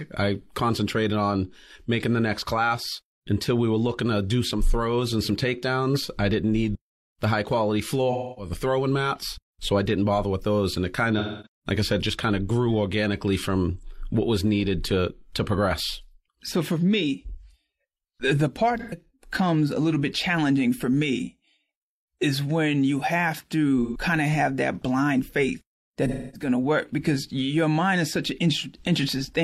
I concentrated on making the next class until we were looking to do some throws and some takedowns. I didn't need the high quality floor throwing mats. So I didn't bother with those. And it kind like I said, just kind of grew organically from what was needed to, to progress. So for me, the, the part comes a little bit challenging for me is when you have to kind of have that blind faith that to work because your mind is such an interesting thing.